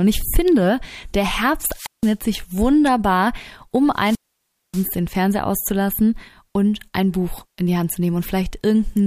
Und ich finde, der Herbst sich wunderbar, um den Fernseher auszulassen und ein Buch in die Hand zu nehmen und vielleicht irgendein